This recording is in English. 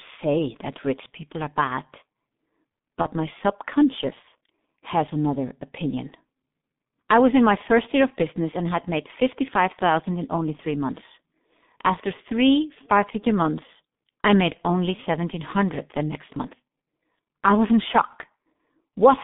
say that rich people are bad, but my subconscious has another opinion. I was in my first year of business and had made 55,000 in only 3 months. After 3 five-figure months, I made only 1700 the next month. I was in shock. What